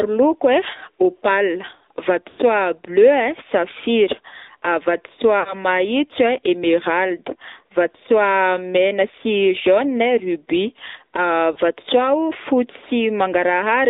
loko ai: opale, vatosoa bleu ai: safira, vatosoa maitso ai: émeralde, vatosoa mena sy jaune ai: rubis, vatosoa fotsy sy mangarahara